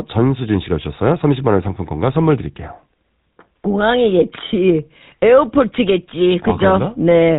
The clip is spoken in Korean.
전수진 씨가 주셨어요. 30만 원의 상품권과 선물 드릴게요. 공항이겠지. 에어포트겠지. 아, 그죠? 아, 네,